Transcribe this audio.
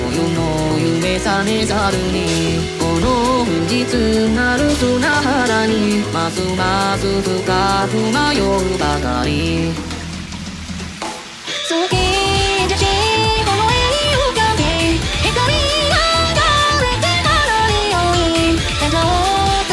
夜の夢さめざるにこの富士つなる砂原にますます深く迷うばかり